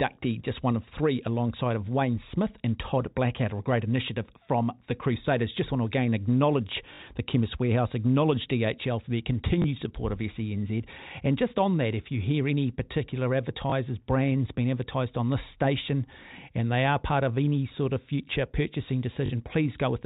inductee, just one of three alongside of Wayne Smith and Todd Blackadder, a great initiative from the Crusaders. Just want to again acknowledge the Chemist Warehouse, acknowledge DHL for their continued support of SENZ. And just on that, if you hear any particular advertisers, brands being advertised on this station, and they are part of any sort of future purchasing decision, please go with the